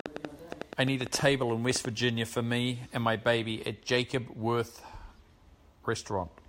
I need a table in West Virginia for me and my baby at Jacob Wirth Restaurant